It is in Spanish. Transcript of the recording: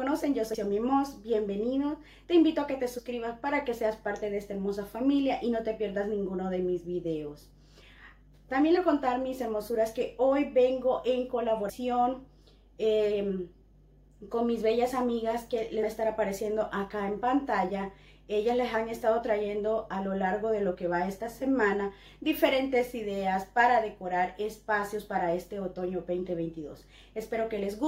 conocen, yo soy Xiaomi Moss, bienvenidos Te invito a que te suscribas para que seas parte de esta hermosa familia y no te pierdas ninguno de mis videos. También quiero contar mis hermosuras que hoy vengo en colaboración em, con mis bellas amigas que les a estar apareciendo acá en pantalla. Ellas les han estado trayendo a lo largo de lo que va esta semana diferentes ideas para decorar espacios para este otoño 2022. Espero que les